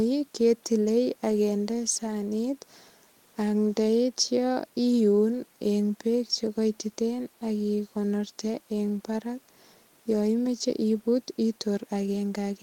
ketile ak kinde sanit ak ndaitya iun eng beek che koititen ak ikonorte eng barak. Yo imoche ibut itor agengagenge